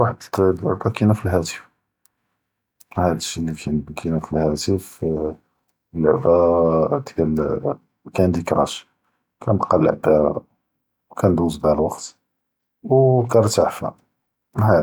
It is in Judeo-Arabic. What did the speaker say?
וואחד אלעבא קיינה פ לטלפון, אלעבא דיאל קאנדי קראש, כנהבקי נלעבא ו כנדוז בהא אלוווקט ו כנתעפא הד’יק